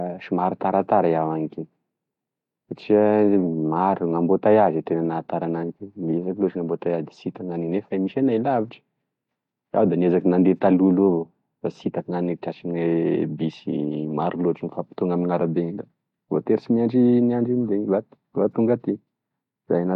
somary taratara iaho nkeo satria maro gn'ambotaiazy e tena nahatara ana nkeo lo- loatry ambotaiazy nef e misy anay lavitry iao da niezaky nandeha talohaloha avao fa sy tafy nande tratrigne bus maro loatry mifampitony amin'arabe iny da voatery sy mainsy niandry anizay vao tonga aty zay gne